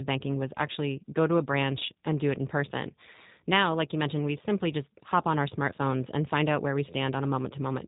of banking was actually go to a branch and do it in person. Now, like you mentioned, we simply just hop on our smartphones and find out where we stand on a moment to moment